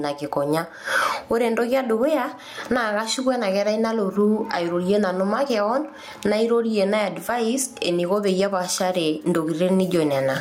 ina kikonya. Ore entoki e dukuya naa kashuku ena kerai nalotu airorie nanu makewan, nairorie naiadfais, eneiko peyie epaashare intokitin naijo nena.